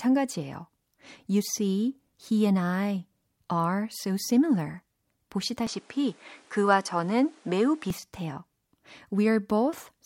마찬가지예요. You see, he and I are so similar. 보시다시피 그와 저는 매우 비슷해요. We're a both